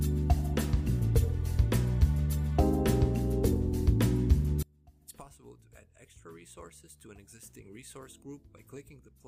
It's possible to add extra resources to an existing resource group by clicking the